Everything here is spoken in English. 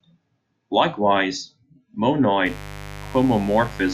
Likewise, monoid homomorphisms